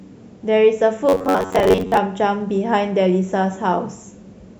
there is a food court selling Cham Cham behind Delisa's house